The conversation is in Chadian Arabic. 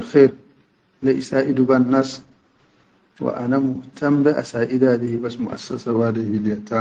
khair le isaʼidu begyinas wa ana mutan bela saʼida hibas muʼassas wade hil atama